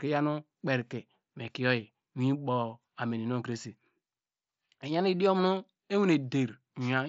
kpeke me kie yor mu iwin abow umene nu kresi eyan idiom nu ewene der mu